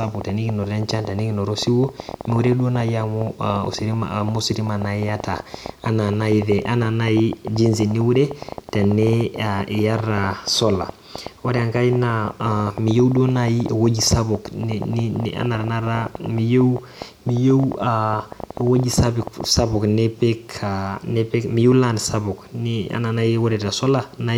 sapuk tenikinoto osiwuo miure nai amu ositimaiata iyata sola ore enkae miyieu nai ewoi sapuk ann miyieu ewueji sapuk